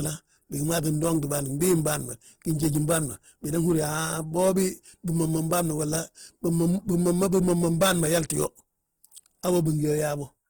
fana a wi maa wi bindoŋti bâan. Gbiim bân ma binjéjim bâan, bina húri yaa haa boobi, bimama bâan ma walla, bimama, bimama bâan ma yalti yo, habo bingi yo yaa bo